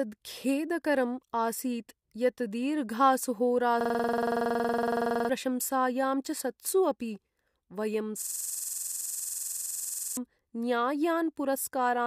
खेदकरम् आसीत् यत् दीर्घासु होरासु, ग्राहकप्रशंसायां च सत्सु अपि वयं न्याय्यान् पुरस्कारान्